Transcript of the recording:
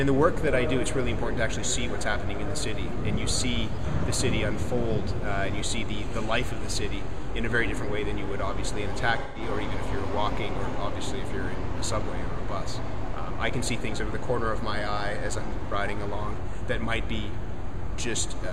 in the work that I do, it's really important to actually see what's happening in the city, and you see the city unfold, uh, and you see the the life of the city in a very different way than you would obviously in a taxi or even if you're walking or obviously if you're in a subway or a bus. I can see things out of the corner of my eye as I'm riding along that might be just uh,